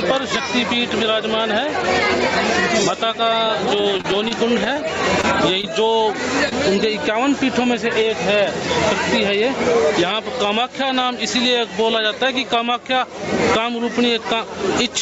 पर शक्तिपीठ विराजमान है माता का जो जोनी कुंड है यही जो उनके इक्यावन पीठों में से एक है शक्ति है ये यहाँ पर कामाख्या नाम इसीलिए बोला जाता है कि कामाख्या काम रूपणी का,